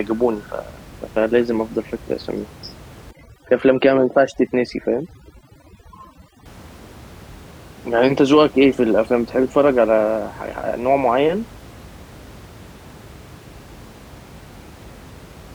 بيعجبوني ف... فلازم افضل فاكر اساميهم في افلام كده ما ينفعش تتنسي فاهم يعني انت ذوقك ايه في الافلام بتحب تتفرج على ح- نوع معين